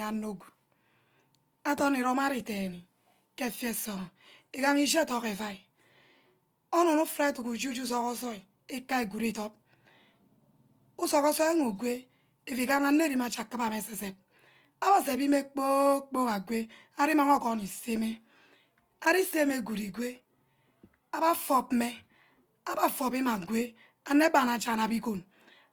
anior goid, adoen irome ari dene ke efia esogi igaha ishi educk euai, onun ufiat edog uje du iduck educk, ika good ethop uduck osoi we igwe, iuigaha enerim aua kuborma esesep, abba asepmi-meh kpor-kpork agwe ari imang ogon iseh meh, ari seh meh good igwe, abbe afom meh, abba ofon mimeh agwe, anebana aje-ja nap igon,